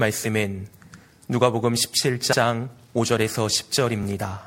말씀은 누가복음 17장 5절에서 10절입니다.